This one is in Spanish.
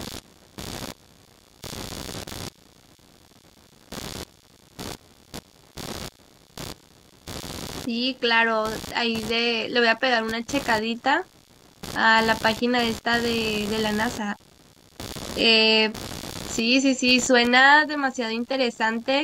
Sí, claro, ahí de, le voy a pegar una checadita a la página esta de, de la NASA. Eh, sí, sí, sí, suena demasiado interesante,